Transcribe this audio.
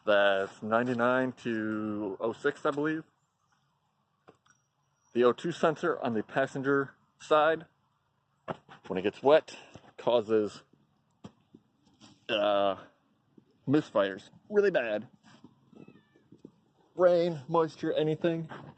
That's 99 to 06, I believe. The O2 sensor on the passenger side. When it gets wet, causes uh, misfires really bad. Rain, moisture, anything.